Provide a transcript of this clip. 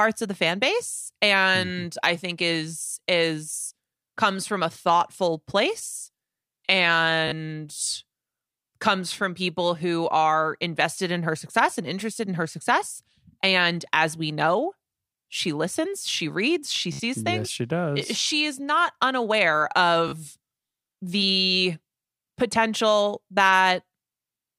parts of the fan base mm-hmm. and mm-hmm. i think is is comes from a thoughtful place and comes from people who are invested in her success and interested in her success and as we know she listens she reads she sees things yes, she does she is not unaware of the potential that